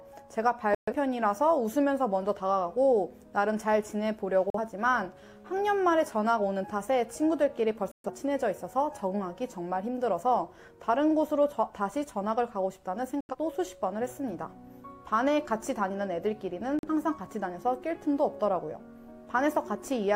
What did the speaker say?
제가 밝은 편이라서 웃으면서 먼저 다가가고 나름 잘 지내보려고 하지만 학년 말에 전학 오는 탓에 친구들끼리 벌써 다 친해져 있어서 적응하기 정말 힘들어서 다른 곳으로 저, 다시 전학을 가고 싶다는 생각도 수십 번을 했습니다. 반에 같이 다니는 애들끼리는 항상 같이 다녀서 낄 틈도 없더라고요. 반에서 같이